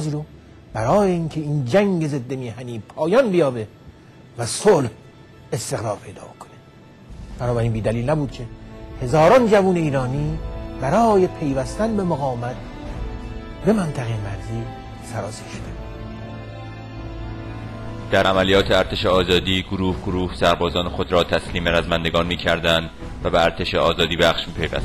رو برای اینکه این جنگ ضد میهنی پایان بیابه و صلح استقرار پیدا کنه این بیدلیل نبود که هزاران جوان ایرانی برای پیوستن به مقاومت به منطقه مرزی سراسی شده در عملیات ارتش آزادی گروه گروه سربازان خود را تسلیم رزمندگان می کردن و به ارتش آزادی بخش می